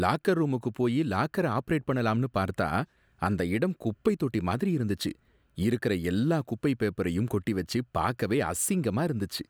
Locker ரூமுக்கு போயி லாக்கர ஆபரேட் பண்ணலாம்னு பார்த்தா அந்த இடம் குப்பைத்தொட்டி மாதிரி இருந்துச்சு. இருக்கிற எல்லா குப்பை பேப்பரையும் கொட்டிவச்சு பாக்கவே அசிங்கமா இருந்துச்சு.